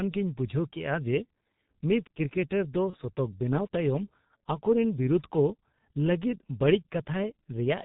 ᱜᱤᱧ ᱵᱩᱡᱷᱟᱹᱣ ᱠᱮᱜᱼᱟ ᱡᱮ ᱢᱤᱫ ᱠᱨᱤᱠᱮᱴᱟᱨ ᱫᱚ ᱥᱚᱛᱚᱠ ᱵᱮᱱᱟᱣ ᱛᱟᱭᱚᱢ ᱟᱠᱚᱨᱤᱱ ᱵᱤᱨᱚᱫᱷᱤ ᱠᱚ ᱞᱟᱹᱜᱤᱫᱵᱟᱹᱲᱤᱡ ᱠᱟᱛᱷᱟᱭ ᱨᱮᱭᱟᱜ